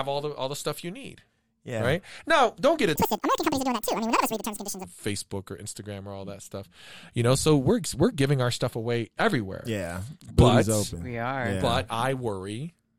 all the all the stuff you need. Yeah. Right? Now, don't get it twisted. American companies are doing that too. I mean, none of us read the terms and conditions of Facebook or Instagram or all that stuff. You know, so we're we're giving our stuff away everywhere. Yeah. But we are. Yeah. But I worry,